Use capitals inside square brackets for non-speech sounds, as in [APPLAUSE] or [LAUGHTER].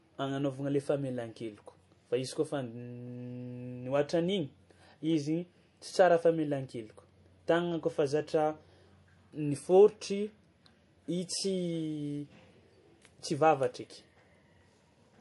agnanaovagna le famelan-keloko fa izy kaofa [HESITATION] nihoatra an'igny izy igny tsy tsara famelan-keloka tàgnana kaofa zatra nifôritry i tsy tsy vavatreky.